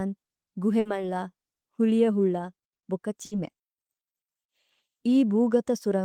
ഗുഹേ മല്ല, ഹുലിഏ ഹുല്ല, ബുക ചിമേ। ഇ ബുഗത